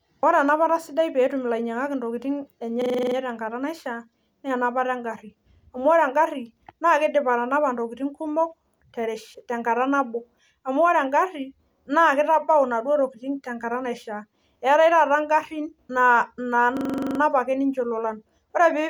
Oree enapataa sidaii peyiee etum illainyangak ntokitin enye tenkataa naishaa naa enapataa eengari amuu kidim atanapaa into intokitin kumok tenkataa naboo umuu oree enkagarii naa kitabau intokitin tenkataa naishaa naa keetae ingarin naanap ilolan oree peyiee